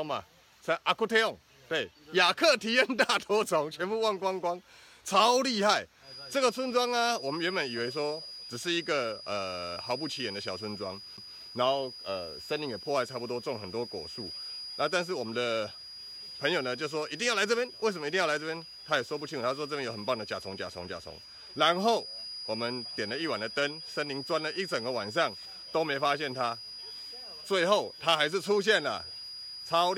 m a 长阿库特翁，对，雅克提恩大头虫，全部忘光光，超厉害。这个村庄啊，我们原本以为说只是一个呃毫不起眼的小村庄，然后呃森林也破坏差不多，种很多果树。那但是我们的朋友呢就说一定要来这边，为什么一定要来这边？他也说不清楚。他说这边有很棒的甲虫，甲虫，甲虫。然后我们点了一晚的灯，森林钻了一整个晚上都没发现它，最后它还是出现了，超厉害！